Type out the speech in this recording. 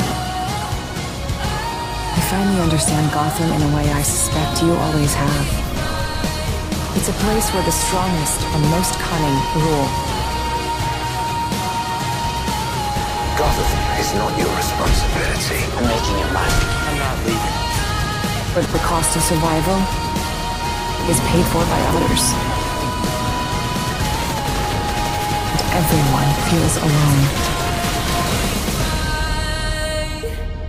I finally understand Gotham in a way I suspect you always have. It's a place where the strongest and most cunning rule. Gotham is not your responsibility. I'm making it mine. I'm not leaving. Where the cost of survival is paid for by others. And everyone feels alone.